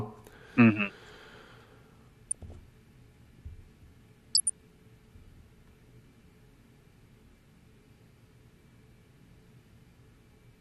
Mm-hmm.